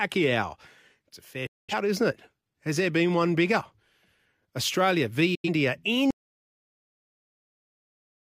Pacquiao. It's a fair shout, isn't it? Has there been one bigger? Australia v India in